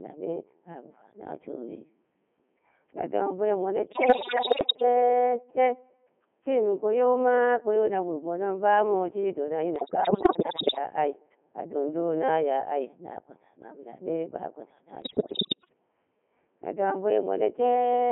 mɨnami ɓa bona na shobi. Na dame boi mono sheet sheet sheet shimi koyo ma shimi koyo na wuru mono mɨ